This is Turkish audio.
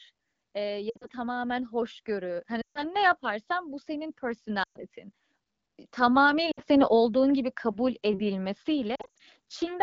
e, ya da tamamen hoşgörü. Hani sen ne yaparsan bu senin personalitin. E, tamamıyla seni olduğun gibi kabul edilmesiyle Çin'de